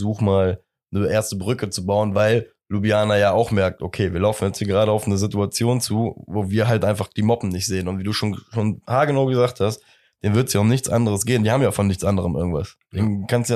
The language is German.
mal, eine erste Brücke zu bauen, weil Ljubljana ja auch merkt, okay, wir laufen jetzt hier gerade auf eine Situation zu, wo wir halt einfach die Moppen nicht sehen. Und wie du schon, schon haargenau gesagt hast, denen wird es ja um nichts anderes gehen. Die haben ja von nichts anderem irgendwas. Dem kann es